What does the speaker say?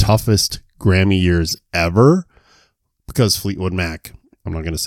toughest Grammy years ever because Fleetwood Mac, I'm not going to say